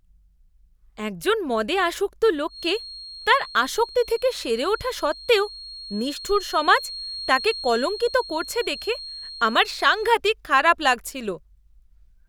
একজন মদে আসক্ত লোককে তার আসক্তি থেকে সেরে ওঠা সত্ত্বেও নিষ্ঠুর সমাজ তাকে কলঙ্কিত করছে দেখে আমার সাংঘাতিক খারাপ লাগছিল।